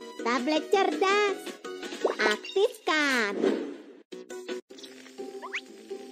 Tablet cerdas. Aktifkan.